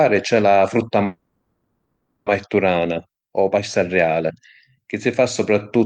c’è la frutta marturana, o pasta riali, chi si fa supratuttu